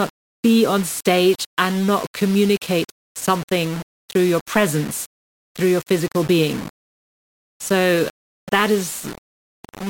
be on stage and not communicate something through your presence, through your physical being. So that is